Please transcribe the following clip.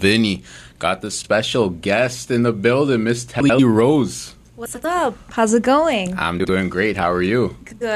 Vinny. Got the special guest in the building, Miss Tellie Rose. What's up? How's it going? I'm doing great. How are you?